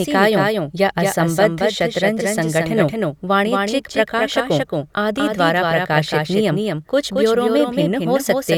निकायों, या असंबद्ध शतरंज संगठनों, वाणिज्यिक प्रकाशकों, आदि द्वारा प्रकाशित नियम कुछ ब्योरों में भिन्न हो